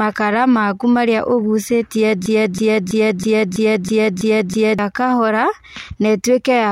makara maku marĩa ũgucĩtie nja, kahora, na ĩtuĩke ya